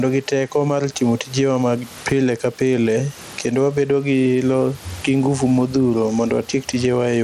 gi teko mar tiyo tijewa pile ka pile kendo wabedo gi hilo gi nguvu mothuro mondo watiek tijewa e